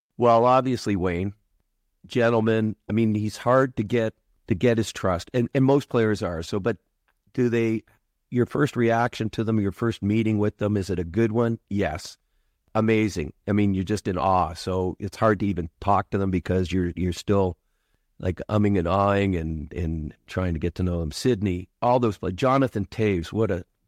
Well, obviously, Wayne, gentleman. I mean, he's hard to get to get his trust, and, and most players are so. But do they your first reaction to them, your first meeting with them, is it a good one? Yes. Amazing. I mean, you're just in awe. So it's hard to even talk to them because you're you're still like umming and awing and and trying to get to know them. Sidney, all those but Jonathan Toews, what a